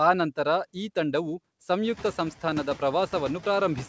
ಆನಂತರ ಈ ತಂಡವು ಸಂಯುಕ್ತ ಸಂಸ್ಥಾನದ ಪ್ರವಾಸವನ್ನು ಪ್ರಾರಂಭಿಸಿತು.